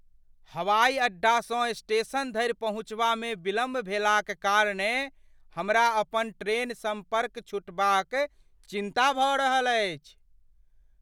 हवाइ अड्डासँ स्टेशन धरि पहुँचबामे विलम्ब भेलाक कारणेँ हमरा अपन ट्रेन सम्पर्क छूटबाक चिन्ता भऽ रहल अछि।